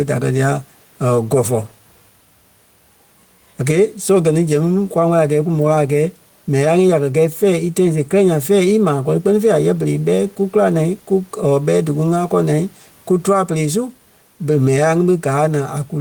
da kɛ̀ diyɛ gɔfɔ. Ok. So gɛ ni zɛŋ ŋí kwa wɛlii a gɛɛ kú mò a gɛɛ mɛni ŋai ŋí ya kɛ̀ gɛi fɛ̀ɛ í tãi siɣe kɛlɛ nyaŋ fɛ̂ɛ ímaa kɔri kpɛ́ni fêi la yɛ berei ɓɛi kú kula naa kú- or ɓɛi dí kú ŋaa kɔɔŋ naa kú tûa-pere su ɓe- mɛni ŋai ŋí ɓé gaa naa a kú